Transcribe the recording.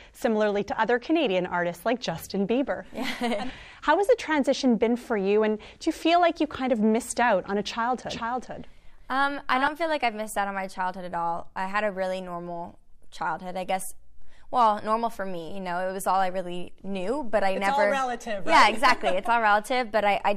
similarly to other Canadian artists like Justin Bieber. How has the transition been for you, and do you feel like you kind of missed out on a childhood? Um, I don't feel like I've missed out on my childhood at all. I had a really normal childhood, I guess. Well, normal for me, you know, it was all I really knew, but I it's never. It's all relative, right? Yeah, exactly. it's all relative, but I, I